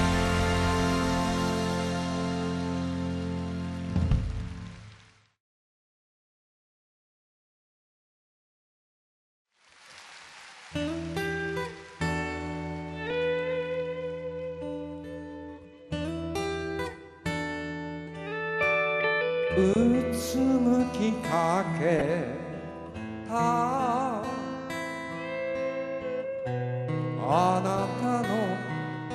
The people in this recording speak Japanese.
うつむきかけたあなたの